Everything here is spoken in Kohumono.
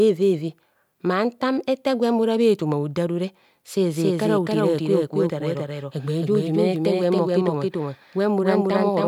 evi vi mma nta ete gwene ora bheto ma hodarure seje kara hotere akwe okubho otar ero egbe ja ijumene ete gwem oka etoma gwem ora nta me